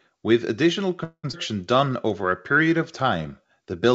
With additional construction done over a period of time, the